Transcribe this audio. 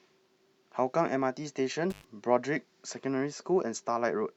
Hougang M R T Station Broadrick Secondary School and Starlight Road